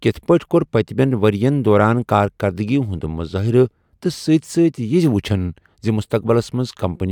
کِتھ پٲٹھۍ کوٚر پٔتمٮ۪ن ؤرۍ یَن دوران کارکٔردٕگی ہُنٛد مُظٲہرٕ تہٕ سۭتۍ سۭتۍ یہِ زِ تِم وٕچھَن مُستقبلَس منٛز کمپنی